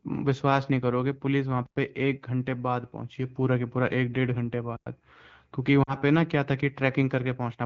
विश्वास नहीं करोगे पुलिस वहाँ पे एक घंटे बाद पहुंची है पूरा के पूरा एक डेढ़ घंटे बाद क्योंकि वहाँ पे ना क्या था कि ट्रैकिंग करके पहुंचना